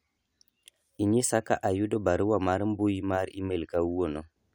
inyisa ka ayudo barua mar mbui mar email kawuono